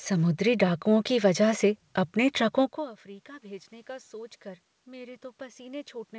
समुद्री डाकुओं के वजह से अपने ट्रकों को अफ़्रीका भेजने का सोच कर मेरे तो पसीने छूटने लगते